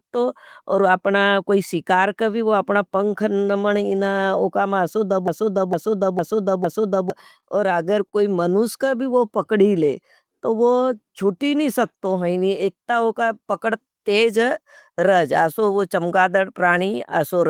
सकतो। और अपना कोई सिकार कभी वो अपना पंखन नमण इना उकामा अशो दबोश और अगर कोई मनुस कभी वो पकड़ी ले तो वो छूटी नी सकतो है। नी एकता वो पकड़ तेज रज अशो वो चमगादर प्राणी अशो